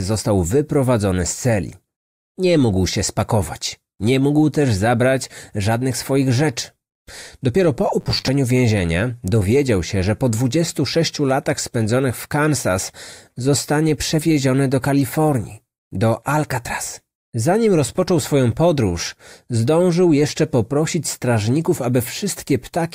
został wyprowadzony z celi. Nie mógł się spakować. Nie mógł też zabrać żadnych swoich rzeczy. Dopiero po opuszczeniu więzienia dowiedział się, że po 26 latach spędzonych w Kansas zostanie przewieziony do Kalifornii, do Alcatraz. Zanim rozpoczął swoją podróż, zdążył jeszcze poprosić strażników, aby wszystkie ptaki